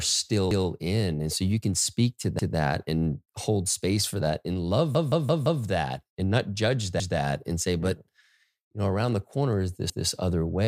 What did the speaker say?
still in. And so you can speak to that and hold space for that and love that and not judge that and say, but you know, around the corner is this other way